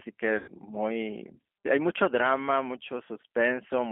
así que muy... Hay mucho drama, mucho suspenso,